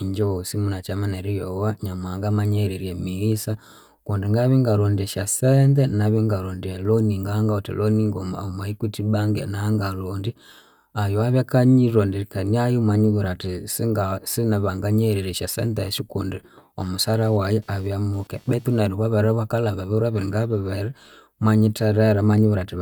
ingyewosi munakyama neriyowa nyamuhanga amanyihererya emighisa kundi ngabya ngarondya esyasente nabya ingarondya eloan ngabya ngawithe eloan nguma omwa equity bank eyanangarondya. oyowabya kanyiwathikya erirondekania yu mwanyibwira athi singa sibanganyihererya esyasente esyu kundi omusara wayi abya muke betu neryu babere bakalaba ebiru ebiringa bibiri mwanyitherera amanyibwira athi